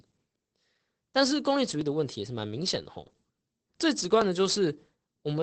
但是功利主义的问题也是蛮明显的吼，最直观的就是，我